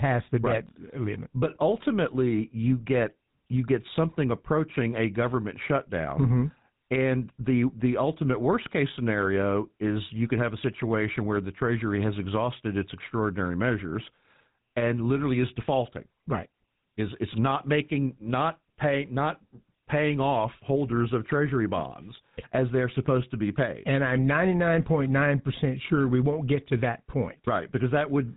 pass the right. debt limit. But ultimately, you get you get something approaching a government shutdown. Mm-hmm. And the the ultimate worst case scenario is you could have a situation where the Treasury has exhausted its extraordinary measures and literally is defaulting. Right. Is it's not making not pay not paying off holders of treasury bonds as they're supposed to be paid. And I'm 99.9% sure we won't get to that point. Right, because that would